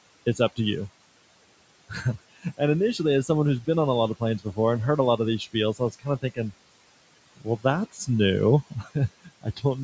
It's up to you." and initially, as someone who's been on a lot of planes before and heard a lot of these spiels, I was kind of thinking, "Well, that's new. I don't